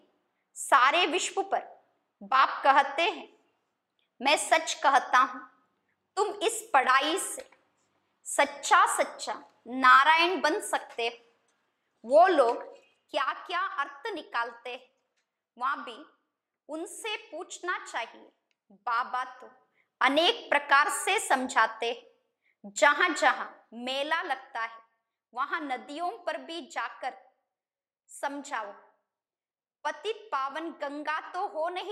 सारे विश्व पर बाप कहते हैं मैं सच कहता हूँ तुम इस पढ़ाई से सच्चा सच्चा नारायण बन सकते हो वो लोग क्या क्या अर्थ निकालते हैं वहाँ भी उनसे पूछना चाहिए बाबा तो अनेक प्रकार से समझाते हैं जहां जहां मेला लगता है वहां नदियों पर भी जाकर समझाओ पति पावन गंगा तो हो नहीं